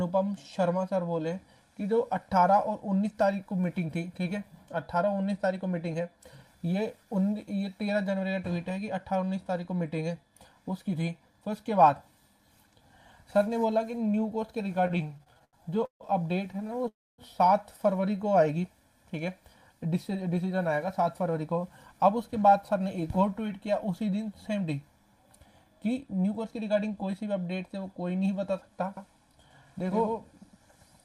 अनुपम Sharma sir बोले कि जो 18 और 19 तारीख को मीटिंग थी ठीक है 18 और 19 तारीख को मीटिंग है ये उन ये तेरह जनवरी का ट्वीट है कि 18 19 तारीख को मीटिंग है उसकी थी फिर उसके बाद सर ने बोला कि न्यू कोर्स के रिगार्डिंग जो अपडेट है ना वो सात फरवरी को आएगी ठीक है डिसीजन आएगा सात फरवरी को अब उसके बाद सर ने एक और ट्वीट किया उसी दिन सेम डे कि न्यू कोर्स की रिगार्डिंग कोई सी भी अपडेट से वो कोई नहीं बता सकता देखो